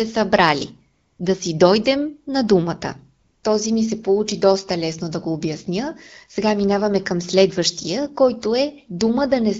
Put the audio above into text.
събрали. Да си дойдем на думата. Този ми се получи доста лесно да го обясня. Сега минаваме към следващия, който е дума да не